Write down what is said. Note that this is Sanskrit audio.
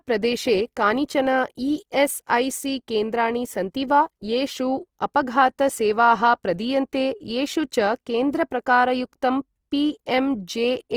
प्रदेशे कानिचन ई.एस्.ऐ.सी.केन्द्राणि सन्ति वा येषु अपघात सेवाः प्रदीयन्ते, येषु च केन्द्रप्रकारयुक्तं पी.एम्.जे.ए.व्हाय्